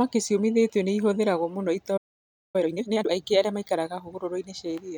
Thamaki ciũmithĩtio nĩ ĩhũthagĩrũo mũno itowero-ini nĩ andũ aingĩ arĩa maikaraga hũgũrũrũ-inĩ cia iria.